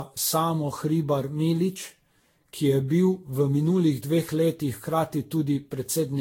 Samo Hribar Milič, ki je bil v minulih dveh letih hkrati tudi predsednik